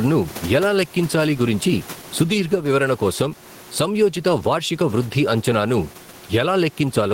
ఎలా లెక్కించాలి గురించి సుదీర్ఘ వివరణ కోసం, సంయోజిత వార్షిక వృద్ధి అంచనాను ఎలా లెక్కించాలో